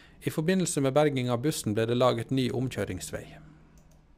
I forbindelse med berging av bussen ble det laget ny omkjøringsvei.